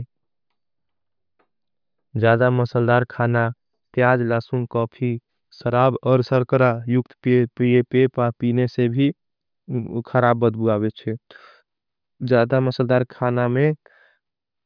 जादा मसलदार खाना में।